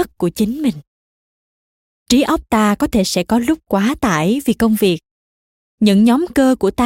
nhất của chính mình trí óc ta có thể sẽ có lúc quá tải vì công việc những nhóm cơ của